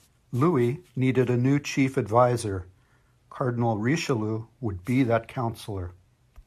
Louis needed a new chief advisor; Cardinal Richelieu would be that counsellor.